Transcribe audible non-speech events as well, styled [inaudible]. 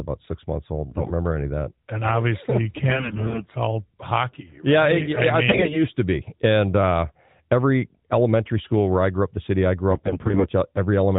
about six months old. Don't remember any of that. And obviously, [laughs] Canada, it's all hockey. Right? Yeah, it, I, I mean... think it used to be. And uh, every elementary school where I grew up, the city I grew up in, pretty much uh, every elementary